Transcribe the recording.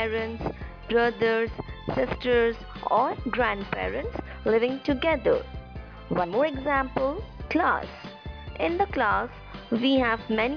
parents, brothers, sisters, or grandparents living together. One more example class. In the class, we have many